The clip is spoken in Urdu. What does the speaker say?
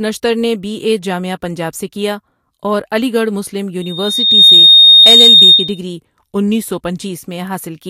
نشتر نے بی اے جامعہ پنجاب سے کیا اور علی گڑھ مسلم یونیورسٹی سے ایل ایل بی کی ڈگری انیس سو پنچیس میں حاصل کی